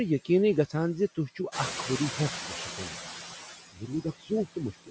یقینٕی گژھان ز تہۍ چھو اکھ ؤری ہیتھ پُر سکون! یہ روٗد اکھ زیوٹھ تہٕ مشکل